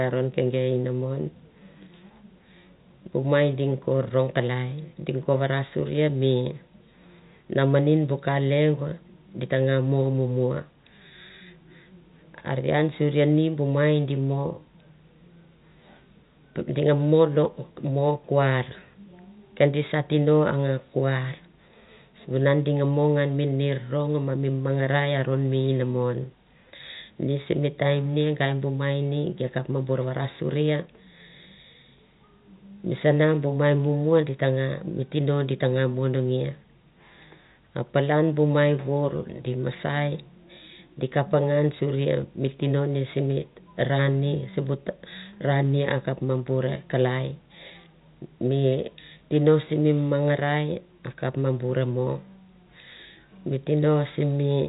aron ke ge inamono bu mai ko rong kalai ding ko varasuri mi namanin bu ka lengo di ta nga mo mumua a. a rian suria ni bu mai di mo di nga mo long mo kuar ke di sa tino a nga kuar suvnan di nga mo ngan mi ni rorong ma mi mangarai i aron mi inamon ni simi taim ni gai bu mai ni ge kap babor varasuria mi sana bu mai mumua di ta nga mi tino di ta nga monangia a palan bu mai bure di masai di kapa ngan suria mi tino simi na ni sibu ta ra nia a kap ma bure kalai mi tino simi mangarai a kap ma